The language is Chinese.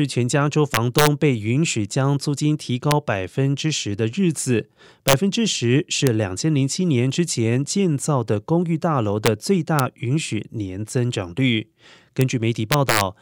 全加州房东被允许将租金提高百分之十的日子。百分之十是两千零七年之前建造的公寓大楼的最大允许年增长率。根据媒体报道，